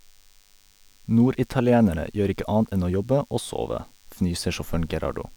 - Norditalienere gjør ikke annet enn å jobbe og sove, fnyser sjåføren Gerardo.